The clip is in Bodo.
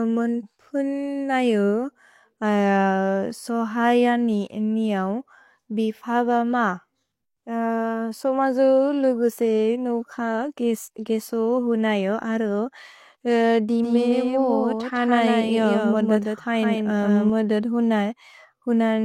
मुन्पुनयु सोहयनि नियव् बिफव मा। सोमजो लुगुसे नुख गेसो हुनयु अरो। दिमे मो तनय् मोदुद् हुनय्नु।